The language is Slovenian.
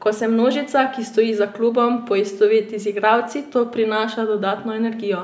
Ko se množica, ki stoji za klubom, poistoveti z igralci, to prinaša dodano energijo.